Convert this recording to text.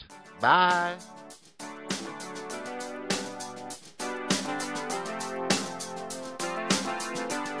Bye.